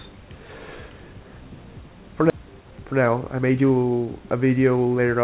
For for now, I made you a video later